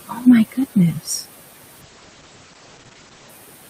oh my goodness.